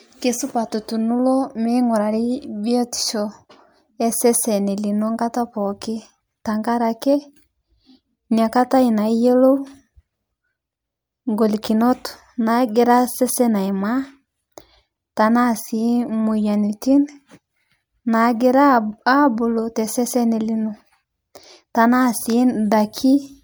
Kisupat tenilo mingurari biotisho esen lino enkata pookin tenkaraki enakata eyiolou eholikinot naagira osesen ayimaa tenaa moyiaritin naagira abulu tesesn lino tenaa sii daiki